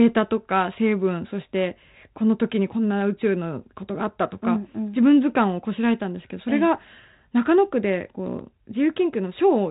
ータとか成分、うん、そしてこの時にこんな宇宙のことがあったとか、うんうん、自分図鑑をこしらえたんですけどそれが中野区でこう自由研究の賞を